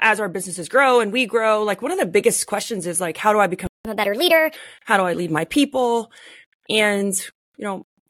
as our businesses grow and we grow, like one of the biggest questions is like how do I become a better leader? How do I lead my people? And you know,